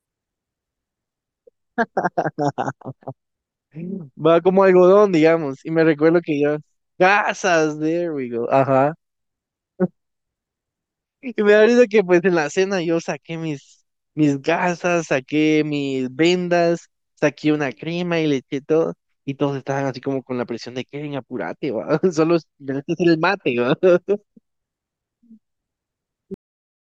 Va como algodón, digamos. Y me recuerdo que yo, gasas, there we go, ajá. Y me da risa que pues en la cena yo saqué mis, mis gasas, saqué mis vendas, saqué una crema y le eché todo. Y todos estaban así como con la presión de Kevin, apurate, va. Solo es tenés que hacer el mate, va. Y